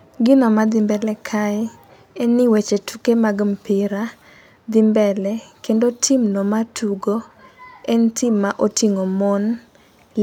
Gino madhi mbele kae, en ni weche tuke mag mpira dhi mbele ,kendo timno matugo en tim ma oting'o mon